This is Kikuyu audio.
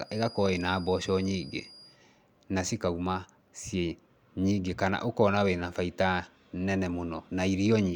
ĩgakorwo ĩna mboco nyingĩ na cikauma ciĩ nyingi kana ũkona wĩna baita nene mũno na irio